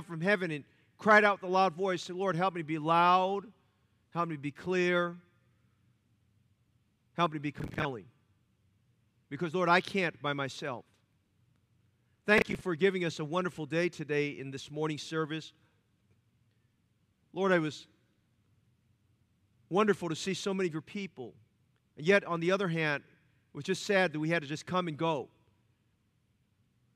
from heaven and cried out with a loud voice, Lord, help me to be loud, help me to be clear, help me to be compelling. Because, Lord, I can't by myself. Thank you for giving us a wonderful day today in this morning service. Lord, I was wonderful to see so many of your people. And yet, on the other hand, it was just sad that we had to just come and go.